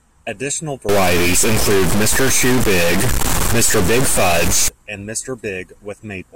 Additional varieties include Mr. Chew Big, Mr. Big Fudge, and Mr. Big with Maple.